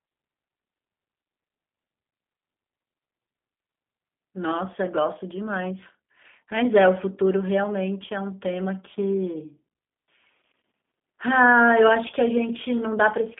Nossa, gosto demais. Mas é, o futuro realmente é um tema que Ah, eu acho que a gente não dá para